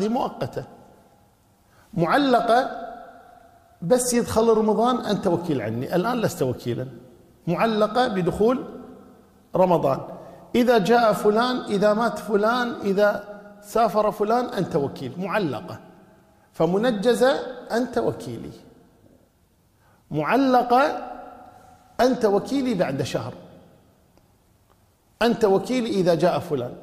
مؤقتة معلقة بس يدخل رمضان أنت وكيل عني الآن لست وكيلا معلقة بدخول رمضان إذا جاء فلان إذا مات فلان إذا سافر فلان أنت وكيل معلقة فمنجزة أنت وكيلي معلقة أنت وكيلي بعد شهر أنت وكيلي إذا جاء فلان